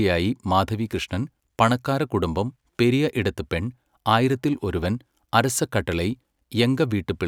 നായികയായി മാധവി കൃഷ്ണൻ, പണക്കാര കുടുംബം, പെരിയ ഇടത്ത് പെൺ, ആയിരത്തിൽ ഒരുവൻ, അരസ കട്ടളൈ, എങ്ക വീട്ടുപിള്ളൈ,